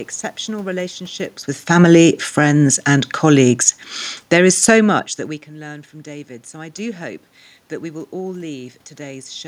exceptional relationships with family, friends, and colleagues. There is so much that we can learn from David, so I do hope that we will all leave today's